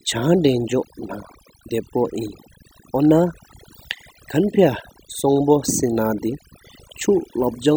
ན་ཁན་ཕ་སོང་བོ་སེ་ན་དེ་ཆོ་ལོབ་བཟོང་ཕ་ཤ་ནང་ཁ་ཕོ་ཐེན་བྷ་སམ་ཟག་ཐེ་སོང་བོ་ཨིན། ཨོ་དེ་ཁེ་ཕ་ཏེ་ནག་ཀི་ནག་ཧེ་མེཏ་ཆེ་ནང་ལོ་བཅུ་གསུམ་གྲུགས་ཀོ་ཕོ་མོང་ཆལ།